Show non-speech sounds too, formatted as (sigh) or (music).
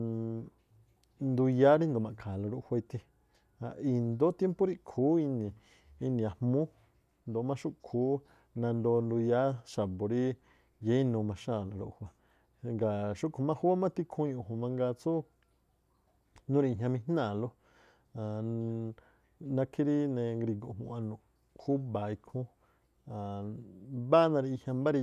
(hesitation) nduyáá ríndo̱o ma̱ꞌkha̱a̱la ruꞌjua ithi. I̱ndóó tiémpú ríꞌkhu̱ ú inii ajmúú ndoo̱ má xúꞌkhu̱ ú nandoo nduyáá xa̱bu̱ rí yáá inuu maxnáa̱la ruꞌjua. Ngaa̱ xúꞌkhu̱ má júwá má tikhuun ñu̱ꞌju̱n tsú nuri̱ꞌjñamijnáa̱lú, a̱a̱nn- nákhí rí nengrigo̱ jmu̱ꞌ anu̱ꞌ khúbáa̱ ikhúún, mbáá nariꞌjña mbá